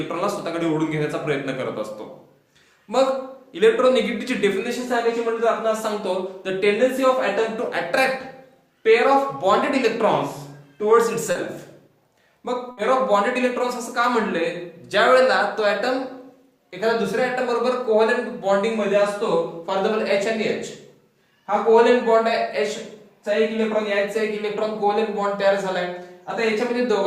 इलेक्ट्रॉनला स्वतःकडे ओढून घेण्याचा प्रयत्न करत असतो मग इलेक्ट्रॉन निगेटिव्हची डेफिनेशन सांगायची म्हणजे जर आपण सांगतो the tendency of atom to attract pair of bonded electrons towards itself मग पेअर ऑफ बॉन्डेड इलेक्ट्रॉन्स असं का म्हणलंय ज्या वेळेला तो ऍटम एखाद्या दुसऱ्या ऍटम बरोबर कोव्हॅलंट बॉन्डिंग मध्ये असतो फॉर एक्झाम्पल एच आणि एच हा कोव्हॅलंट बॉन्ड आहे एच चा एक इलेक्ट्रॉन एच एक इलेक्ट्रॉन कोव्हॅलंट बॉन्ड तयार झालाय आता याच्यामध्ये